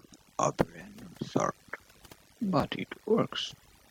of a random sort, but it works.